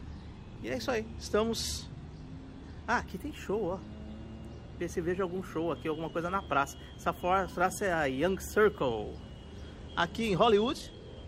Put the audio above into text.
E é isso aí, estamos... Ah, aqui tem show, ó. Ver se vejo algum show aqui, alguma coisa na praça. Essa praça é a Young Circle. Aqui em Hollywood,